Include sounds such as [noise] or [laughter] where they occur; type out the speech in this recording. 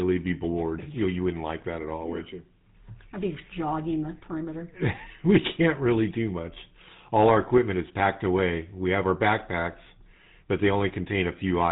really be bored. You, you wouldn't like that at all, would you? I'd be jogging the perimeter. [laughs] we can't really do much. All our equipment is packed away. We have our backpacks, but they only contain a few